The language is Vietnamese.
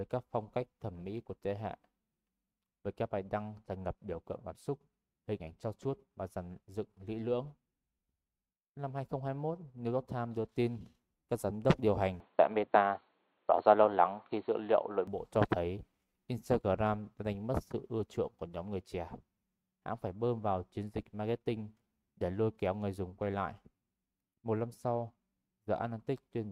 các phong cách thẩm mỹ của thế hệ, với các bài đăng tràn ngập biểu tượng cảm xúc, hình ảnh trao chuốt và dàn dựng kỹ lưỡng. Năm 2021, New York Times đưa tin các giám đốc điều hành tại Meta tỏ ra lo lắng khi dữ liệu nội bộ cho thấy Instagram đã đánh mất sự ưa chuộng của nhóm người trẻ. Hãng phải bơm vào chiến dịch marketing để lôi kéo người dùng quay lại. Một năm sau, The Atlantic tuyên